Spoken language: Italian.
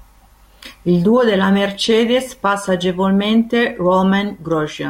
Il duo della Mercedes passa agevolmente Romain Grosjean.